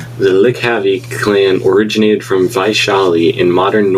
The Licchavi clan originated from Vaishali in modern